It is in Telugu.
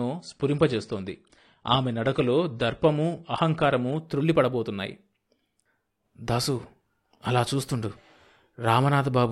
స్ఫురింపజేస్తోంది ఆమె నడకలో దర్పము అహంకారము త్రుల్లిపడబోతున్నాయి దాసు అలా చూస్తుండు రామనాథబాబును